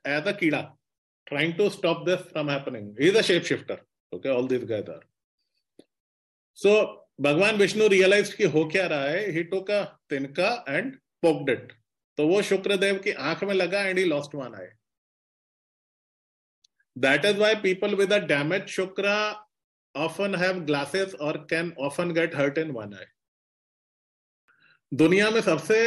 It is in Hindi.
एज अ कीड़ा trying to stop this from happening is a shape shifter okay all this gather so भगवान विष्णु रियलाइज कि हो क्या रहा है ही टुक अ तिनका एंड पोक्ड इट तो वो शुक्रदेव की आंख में लगा and he lost one eye that is why people with a damage Shukra often have glasses or can often get hurt in one eye. दुनिया में सबसे